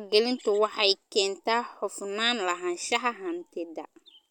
Diiwaangelintu waxay keentaa hufnaan lahaanshaha hantida.